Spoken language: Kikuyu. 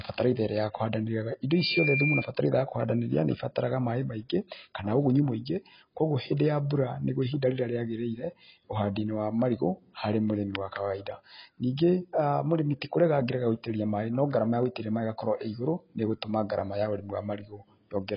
bataraitha ĩrĩa ya kũhandanĩria. Indo ici ciothe thumu na bataraitha ya kũhandanĩria nĩ ĩbataraga maĩ maingĩ kana ugunyu mũingĩ kwoguo hĩndĩ ya mbura nĩguo ihinda rĩrĩa rĩagĩrĩire ũhandiinĩ wa marigũ harĩ mũrĩmi wa kawaida. Ningĩ mũrĩmi ti kũrega angĩrega gũitĩrĩria maĩ no garama ya gũitĩrĩria maĩ ĩgakorwo ĩĩ igũrũ nĩĩgũtũma garama ya ũrĩmi wa marigũ